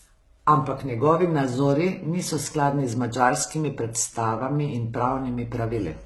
Ampak njegovi nazori niso skladni z madžarskimi predstavami in pravnimi pravili.